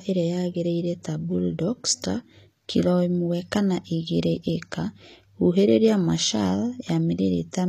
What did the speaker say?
ĩrĩa yagĩrĩire ta 'bull dock star'kilo 1kana 2 ĩka, huhĩrĩria 'marshal' ya mililitre